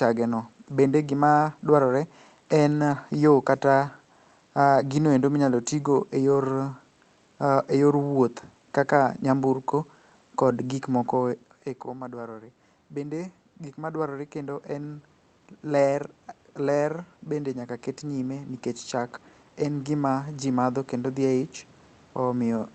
chageno. Bende gimadwarore en yo kata ginoendo minyalo tigo e yor wuoth kaka nyamburko kod gikmokoeko madwarore. Bende gikmadwarore kendo en ler bende nyaka ket nyime nikech chak en gima ji madho kendo odhi e ich omiyo